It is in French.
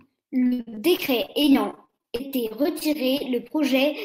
Le décret ayant été retiré, le projet